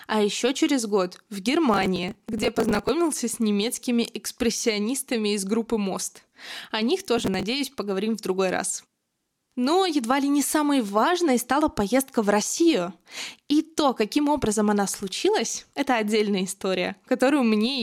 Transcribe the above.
а еще через год в Германии, где познакомился с немецкими экспрессионистами из группы «Мост». О них тоже, надеюсь, поговорим в другой раз. Но едва ли не самой важной стала поездка в Россию. И то, каким образом она случилась, это отдельная история, которую мне